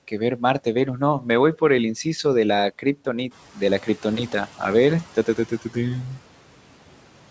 que ver, Marte, Venus, no. Me voy por el inciso de la kriptonita, de la kriptonita. A ver. ta, ta, ta, ta, ta, ta.